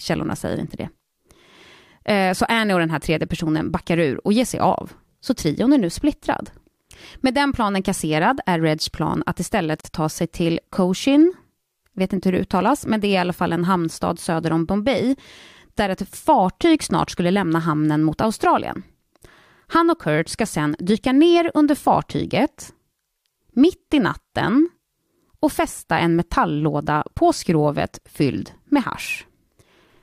källorna säger inte det. Eh, så Annie och den här tredje personen backar ur och ger sig av så trion är nu splittrad. Med den planen kasserad är Reds plan att istället ta sig till Cochin, vet inte hur det uttalas, men det är i alla fall en hamnstad söder om Bombay, där ett fartyg snart skulle lämna hamnen mot Australien. Han och Kurt ska sen dyka ner under fartyget, mitt i natten, och fästa en metalllåda på skrovet fylld med hash.